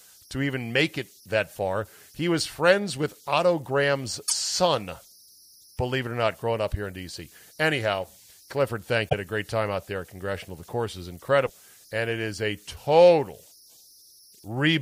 to even make it that far. He was friends with Otto Graham's son believe it or not, growing up here in D.C. Anyhow, Clifford, thank had a great time out there at Congressional. The course is incredible, and it is a total reboot